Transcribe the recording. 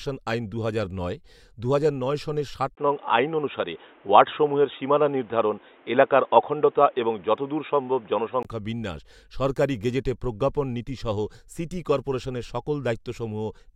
আইন, দুহাজার নয়, দুহাজার নয় সালের ষাট নং আইন অনুসারে ওয়ার্ডসমূহের সীমানা নির্ধারণ, এলাকার অখণ্ডতা এবং যতদূর সম্ভব, জনসংখ্যা বিন্যাস, সরকারি গেজেটে প্রজ্ঞাপন নীতি সহ সিটি কর্পোরেশনের সকল দায়িত্ব সমূহ